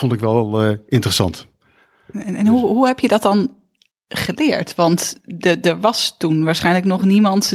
ik wel interessant. En, en hoe, hoe heb je dat dan geleerd? Want er was toen waarschijnlijk nog niemand